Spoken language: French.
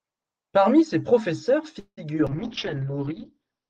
Parmi ses professeurs figurent Mitchell Lurie,